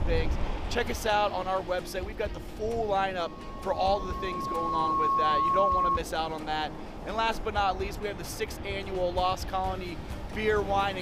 Banks. Check us out on our website. We've got the full lineup for all the things going on with that. You don't want to miss out on that. And last but not least, we have the sixth annual Lost Colony Beer, Wine,